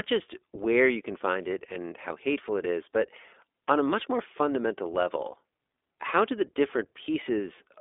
just where you can find it and how hateful it is, but on a much more fundamental level, how do the different pieces